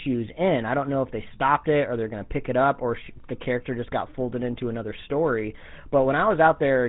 issues in. I don't know if they stopped it or they're going to pick it up, or sh- the character just got folded into another story. But when I was out there